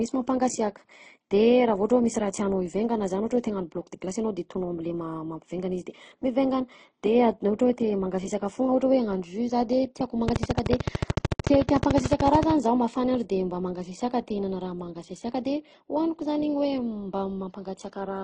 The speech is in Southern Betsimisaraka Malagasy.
misy mampangasiaka, de raha vao ohatra hoe misy raha tianao hivaingana zany ohatra hoe te hagnano bloc de glace anao de ataonao am'le ma- mampivaingana izy de mivaingana, de a- na ohatra hoe te mangasiasiaka foagna ohatra hoe hagnano jus za de tiako mangasiasiaka de te tia hampangasiasiaka raha zany zaho, mafana i andro de mba mangasiasiaka te hihinana raha mangasiasiaka de hohaniko zany igny hoe mba mampangatsiaka raha